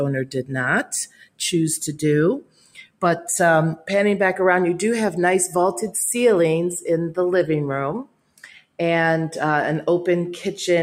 owner did not choose to do. But um, panning back around, you do have nice vaulted ceilings in the living room and uh, an open kitchen